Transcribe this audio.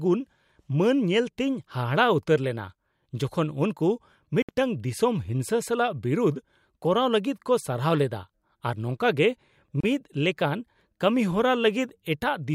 ᱢᱟᱱ ᱧᱮᱞᱛᱮᱧ ᱦᱟᱦᱟᱜ ᱩᱛᱟᱹᱨ ᱞᱮᱱᱟ ᱡᱚᱠᱷᱚᱱ ᱩᱱᱠᱩ ᱢᱤᱫᱴᱟᱝ ᱫᱤᱥᱚᱢ ᱦᱤᱸᱥᱟᱹ ᱥᱟᱞᱟᱜ ᱵᱤᱨᱩᱫ ᱠᱚᱨᱟᱣ ᱞᱟᱹᱜᱤᱫ ᱠᱚ ᱥᱟᱨᱦᱟᱣ ᱞᱮᱫᱟ ᱟᱨ ᱱᱚᱝᱠᱟᱜᱮ ᱢᱤᱫ ᱞᱮᱠᱟᱱ ᱠᱟᱹᱢᱤᱦᱚᱨᱟ ᱞᱟᱹᱜᱤᱫ ᱮᱴᱟᱜ